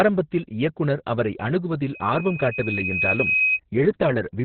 ஆரம்பத்தில் இயக்குனர் அவரை அணுகுவதில் ஆர்வம் காட்டவில்லை என்றாலும், எழுத்தாளர்